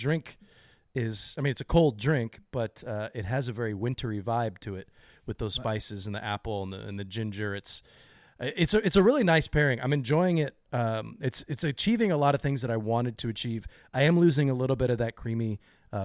drink is I mean it's a cold drink, but uh, it has a very wintry vibe to it with those spices and the apple and the, and the ginger. It's uh, it's a it's a really nice pairing. I'm enjoying it. Um, it's it's achieving a lot of things that I wanted to achieve. I am losing a little bit of that creamy uh,